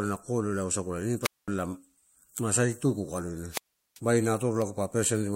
kokoleu tagu usagula inipatalola masai tuku kai aloina, baina atorola lago pa peresenimua,